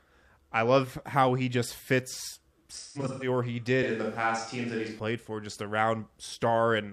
I love how he just fits seamlessly, or he did in the past teams that he's played for, just around star and